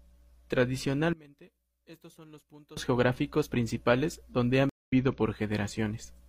Tradicionalmente, estos son los puntos geográficos principales donde han vivido por generaciones.